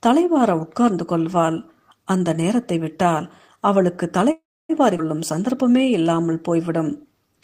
தலைவார உட்கார்ந்து கொள்வாள் அந்த நேரத்தை விட்டால் அவளுக்கு தலைவாரி கொள்ளும் சந்தர்ப்பமே இல்லாமல் போய்விடும்